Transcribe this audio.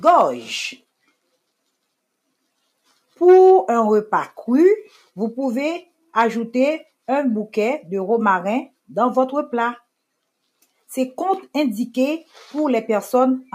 gorge. Pour un repas cru, vous pouvez ajouter un bouquet de romarin dans votre plat. C'est compte indiqué pour les personnes